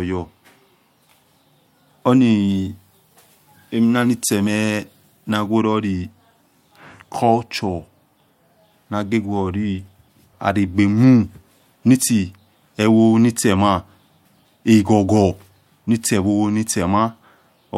onaminianitseme na warow culture, nage waroliaregbomu nitsi evo nitsemah aghogho nitse evo nitse mah